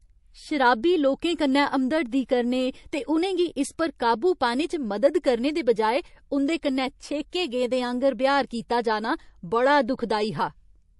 शराबी लोकें कन्नै हमदर्दी करने ते उ'नें गी इस पर काबू पाने च मदद करने दे बजाए उं'दे कन्नै छेके गेदें आंह्‌गर ब्यहार कीता जाना बड़ा दुखदाई हा।